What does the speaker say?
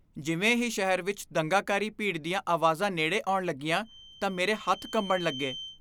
ਜਿਵੇਂ ਹੀ ਸ਼ਹਿਰ ਵਿੱਚ ਦੰਗਾਕਾਰੀ ਭੀੜ ਦੀਆਂ ਆਵਾਜ਼ਾਂ ਨੇੜੇ ਆਉਣ ਲੱਗੀਆਂ, ਤਾਂ ਮੇਰੇ ਹੱਥ ਕੰਬਣ ਲੱਗੇ।